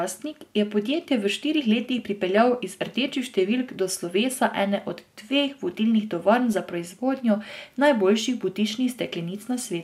Hrastnik, je podjetje v štirih letih pripeljal iz rdečih številk do slovesa ene od dveh vodilnih tovarn za proizvodnjo najboljših butičnih steklenic na